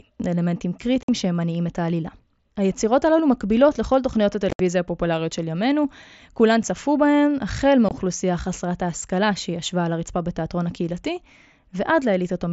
אלמנטים קריטיים שמניעים את העלילה. היצירות הללו מקבילות לכל תוכניות הטלוויזיה הפופולריות של ימינו, כולן צפו בהן, החל מאוכלוסייה חסרת ההשכלה שישבה על הרצפה בתיאטרון הקהילתי, ועד לאליטות